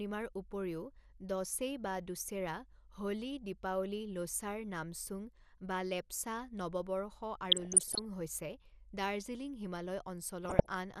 পূৰ্ণিমাৰ উপৰিও দঁশেই বা দুশেৰা, হোলী, দীপাৱলী, লোচাৰ, নামছুং বা লেপচা নৱবৰ্ষ, আৰু লোছুং হৈছে দাৰ্জিলিং হিমালয় অঞ্চলৰ আন